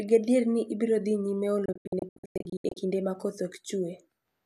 gadier ni ibiro dhi nyime olo pi ne puothegi e kinde ma koth ok chue